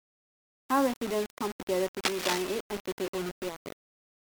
how residents come together to design it and to take ownership of it